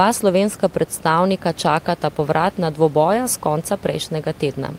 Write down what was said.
slovenska predstavnika čakata povratna dvoboja s konca prejšnjega tedna.